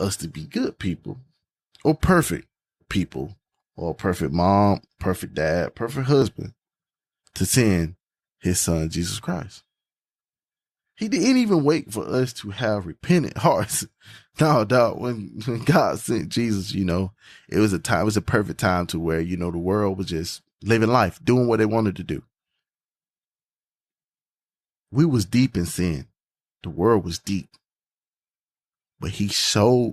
us to be good people or perfect people or perfect mom, perfect dad, perfect husband to send his son Jesus Christ. He didn't even wait for us to have repentant hearts. No, no. when, when God sent Jesus, you know, it was a time, it was a perfect time to where, you know, the world was just living life, doing what they wanted to do. We was deep in sin. The world was deep. But he showed